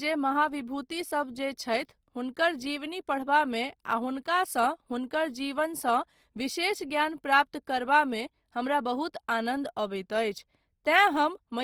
जे महाविभुतिसब जे छथि हुनकर जीवनी पढ़बामे आ हुनकासँ, हुनकर जीवनसँ विशेष ज्ञान प्राप्त करबामे हमरा बहुत आनन्द अबैत अछि तैँ हम